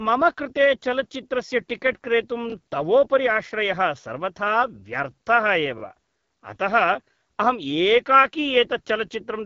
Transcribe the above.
मम कृते चलच्चित्रस्य टिकेट् क्रेतुं तवोपरि आश्रयः सर्वथा व्यर्थः एव, अतः अहम् एकाकी एतत् चलच्चित्रं